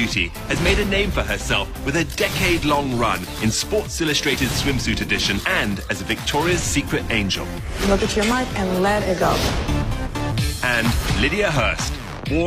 beauty, has made a name for herself with a decade-long run in Sports Illustrated Swimsuit Edition and as a Victoria's Secret angel. Look at your mark and let it go. And Lydia Hearst, born